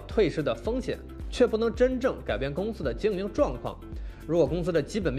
退市的风险。却不能真正改变公司的经营状况。如果公司的基本